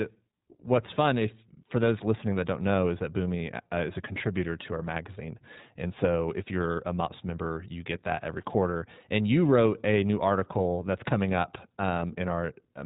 what's fun if for those listening that don't know is that Bunmi uh, is a contributor to our magazine. And so if you're a MOPS member, you get that every quarter. And you wrote a new article that's coming up um, in our